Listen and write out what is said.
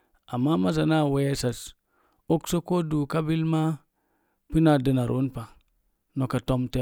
amma mazza naa weesas okso ko duuka bil ma pinnaa dəna roon pa noka tomtea